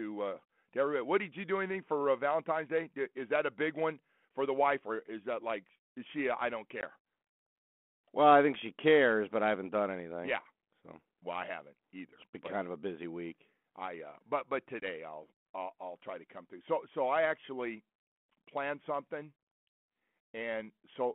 to uh, to everybody. What did you do anything for uh, Valentine's Day? Is that a big one for the wife, or is that like is she? A, I don't care. Well, I think she cares, but I haven't done anything. Yeah. So well, I haven't either. It's been kind of a busy week. I uh, but but today I'll, I'll I'll try to come through. So so I actually planned something, and so